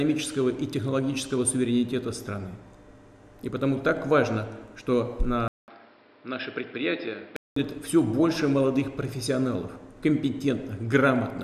экономического и технологического суверенитета страны. И потому так важно, что на наши предприятия приходит все больше молодых профессионалов – компетентных, грамотных,